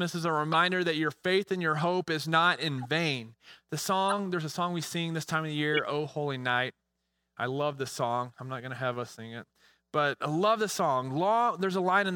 is a reminder that your faith and your hope is not in vain. The song, there's a song we sing this time of the year, Oh Holy Night. I love the song. I'm not going to have us sing it, but I love the song. Long, there's a line in